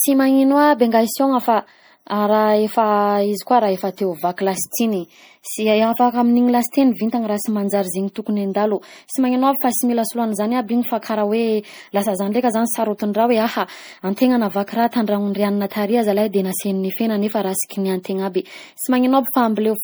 Sy magnino aby e nga siaogna fa a raha efa izy koa raha efa te ho vaky lasitigny sy hay afaka amin'igny lasitigny vintagny raha sy manjary zegny tokony handalo, sy magnino avy fa sy mila soloagny zany aby igny fa karaha hoe lasa zah ndraika zany saron-tindraha hoe aha an-tegna nahavaky raha tan-dragnodry ianona tary ah zalahy de nasainy nifaina nefa raha sy kinihantegna aby, sy magnino aby fa ambilay